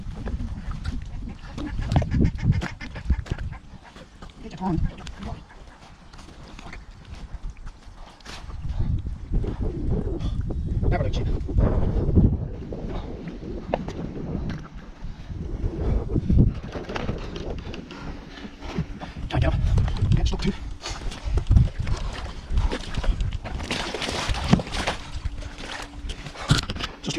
beetje. Ja, ja. Dit stopt u. Zo